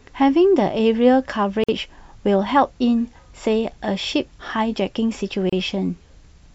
having the aerial coverage will help in say A ship hijacking situation